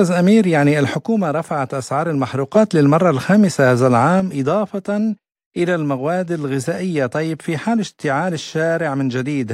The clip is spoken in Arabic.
أمير يعني الحكومة رفعت أسعار المحروقات للمرة الخامسة هذا العام إضافة إلى المواد الغذائية طيب في حال اشتعال الشارع من جديد